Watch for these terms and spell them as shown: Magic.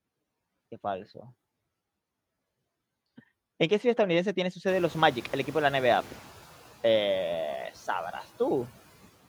Qué falso. ¿En qué ciudad estadounidense tiene su sede los Magic, el equipo de la NBA? Eh, sabrás tú.